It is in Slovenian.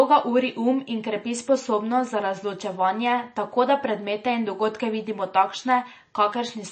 Joga uri um in krepi sposobnost za razločevanje, tako da predmete in dogodke vidimo takšne, kakršni